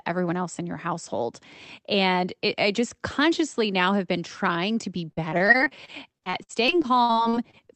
everyone else in your household and it, i just consciously now have been trying to be better at staying calm